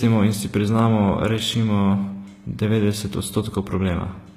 in si priznamo rešimo devetdeset odstotkov problema.